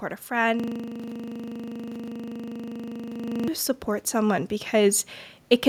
a friend, you support someone because it can